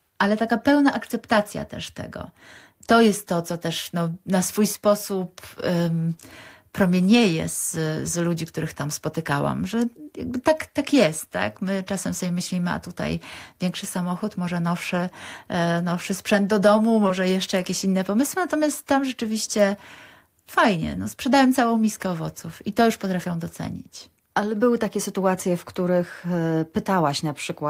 ale taka pełna akceptacja też tego. To jest to, co też no, na swój sposób promienieje z, z ludzi, których tam spotykałam, że tak, tak jest, tak? My czasem sobie myślimy, a tutaj większy samochód, może nowszy, e, nowszy sprzęt do domu, może jeszcze jakieś inne pomysły, natomiast tam rzeczywiście fajnie, no, sprzedałem całą miskę owoców i to już potrafią docenić. Ale były takie sytuacje, w których e, pytałaś na przykład